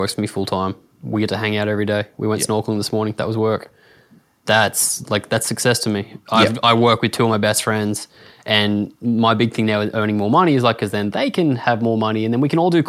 works for me full time. We get to hang out every day. We went yep. snorkeling this morning. That was work. That's like that's success to me. Yep. i work with two of my best friends, and my big thing now is earning more money is like because then they can have more money, and then we can all do